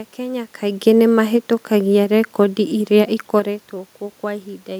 a Kenya kaingĩ nĩ mahĩtũkagia rekondi iria ikoretwo kuo kwa ihinda